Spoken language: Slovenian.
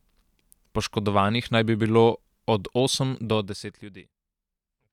Poškodovanih naj bi bilo od osem do deset ljudi.